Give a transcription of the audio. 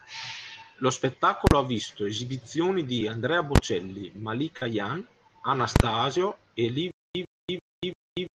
Lo spettacolo ha visto esibizioni di Andrea Bocelli, Malika Ayane, Anastasio e Livio